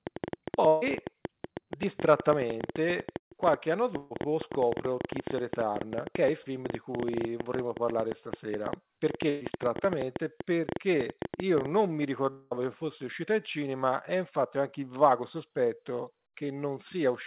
Poi, distrattamente, qualche anno dopo scopro Kids Return, che è il film di cui vorremmo parlare stasera. Perché distrattamente? Perché io non mi ricordavo che fosse uscito al cinema e infatti ho anche il vago sospetto che non sia uscito